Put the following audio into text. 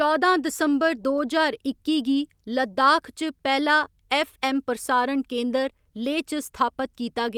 चौदां दिसंबर दो ज्हार इक्की गी लद्दाख च पैह्‌‌ला ऐफ्फ. ऐम्म प्रसारण केन्द्र लेह च स्थापत कीता